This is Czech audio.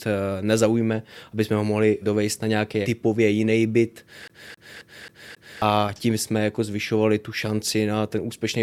eh, nezaujme, aby jsme ho mohli dovést na nějaký typově jiný byt a tím jsme jako zvyšovali tu šanci na ten úspěšný